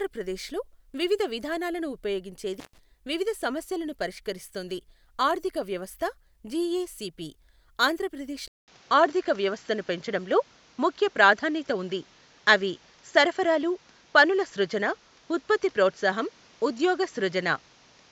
ఆంధ్రప్రదేశ్లో వివిధ విధానాలను ఉపయోగించేది, వివిధ సమస్యలను పరిష్కరిస్తుంది ఆర్థిక వ్యవస్థ జీఏసీపీ. ఆంధ్రప్రదేశ్లో ఆర్థిక వ్యవస్థను పెంచడంలో ముఖ్య ప్రాధాన్యత ఉంది. అవి సరఫరాలు పనుల సృజన, ఉత్పత్తి ప్రోత్సాహం, ఉద్యోగ సృజన.